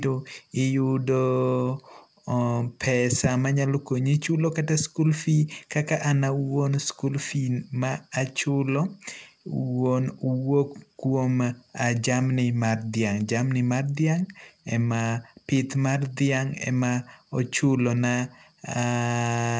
iyudo pesa manyalo konyi chulo kata school fee kaka an awuon school fee machulo wuon wuok kuom jamni mar dhiang', pith mar dhiang' ema ochulona